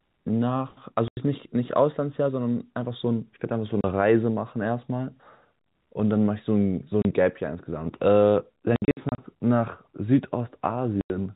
nach, also ich nicht, nicht Auslandsjahr, sondern einfach so ein, ich werde einfach so eine Reise machen erstmal. Und dann mache ich so ein, so ein Gap-Jahr insgesamt. Äh, dann geht's nach, nach Südostasien.